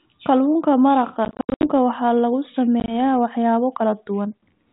Kalluunka maraqa kalluunka waxaa lagu sameeyaa waxyaabo kala duwan.